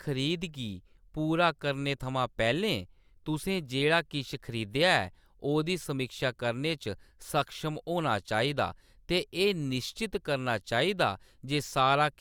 खरीद गी पूरा करने थमां पैह्‌‌‌लें, तुसें जेह्‌‌ड़ा किश खरीदेआ ऐ ओह्‌‌‌दी समीक्षा करने च सक्षम होना चाहिदा ते एह्‌‌ निश्चत करना चाहिदा जे सारा